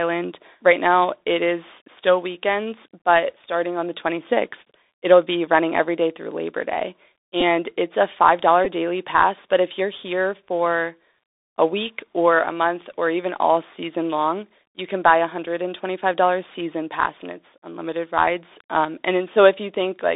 island. Right now, it is still weekends, but starting on the 26th, It'll be running every day through Labor Day. And it's a $5 daily pass. But if you're here for a week or a month or even all season long, you can buy a $125 season pass and it's unlimited rides. Um, and, and so if you think like